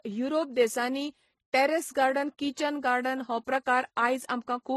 Europe देसानी terrace garden kitchen garden हो प्रकार आयज आमकां खूब